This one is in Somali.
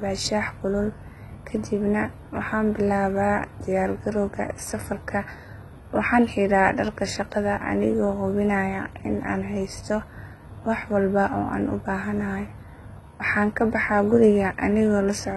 shaah kulul kadibna waxaan bilaabaa diyaar garowga safarka waxaan xidhaa dharka shaqada anigoo hubinaya in aan haysto wax walba oo aan u baahnahay waxaan ka baxaa guriga anigoo la